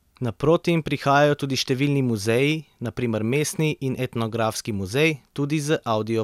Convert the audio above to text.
Naproti jim prihajajo tudi številni muzeji, na primer mestni in etnografski muzej, tudi z avdio